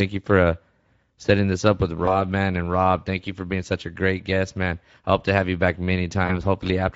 Thank you for uh, setting this up with Rob, man. And Rob, thank you for being such a great guest, man. I hope to have you back many times. Hopefully after